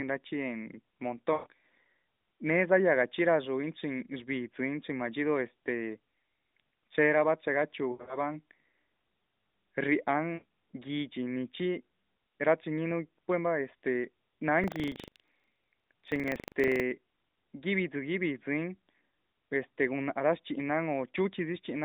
lázinchxí en montón néhedza yáhgachxi radxúyin chin shbídzin chin madxíduhu este chéherabah che gachxiúgarahbahn, riáhan guídxi, nichxí. rachiñinuh buen, náhan guídxi chin esté guibidxi guibidxin per este gunáhc raa shchxínahan o chxíuchxidzi shchxináhan